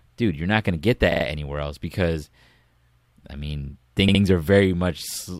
dude, you're not going to get that anywhere else because, I mean, things are very much